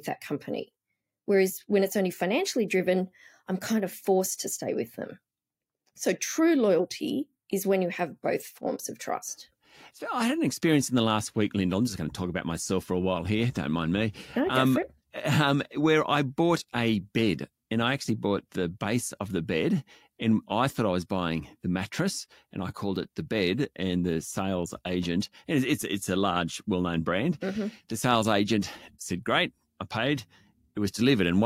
that company. Whereas when it's only financially driven, I'm kind of forced to stay with them. So true loyalty is when you have both forms of trust. So I had an experience in the last week, Lyndall. I'm just going to talk about myself for a while here. Don't mind me. No, um, um, where I bought a bed and I actually bought the base of the bed and I thought I was buying the mattress and I called it the bed and the sales agent and it's it's, it's a large well-known brand mm-hmm. the sales agent said great I paid it was delivered. And what